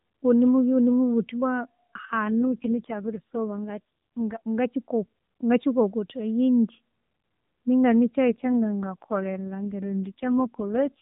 iwunemubya iwunemubya wuthi ibwa hanu kyinu kyabirisoba ngakyi ngakyikokothaye indi. Ninga nikyahi ekyangangakolha erilhangira indi kyamakolhakyi,